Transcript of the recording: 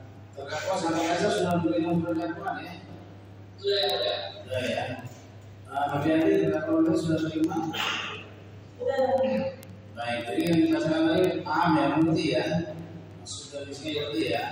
terdakwa sampai saja sudah memberikan surat ya sudah ya sudah ya nanti eh, terdakwa sudah terima sudah baik jadi yang kita sekarang tadi paham ya mengerti ya maksud dari ngerti ya